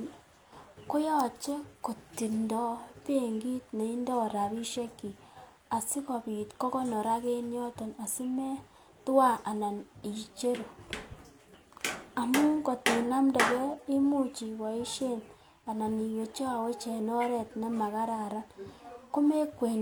koyoche kotindo bengit ne indo rabishekyik asikobit kogonorak en yoto asimetwa anan icheru amun kot inamdege koimuch iboishen anan iwechowech en oret nemakararan. Ko mekwendi